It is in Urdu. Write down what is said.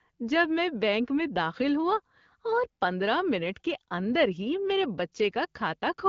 جب میں بینک میں داخل ہوا اور پندرہ منٹ کے اندر ہی میرے بچے کا کھاتہ